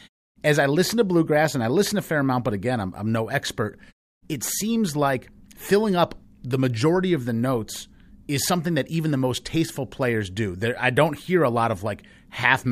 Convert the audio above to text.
As I listen to bluegrass and I listen to Fairmount, but again, I'm, I'm no expert, it seems like filling up the majority of the notes is something that even the most tasteful players do. There, I don't hear a lot of like half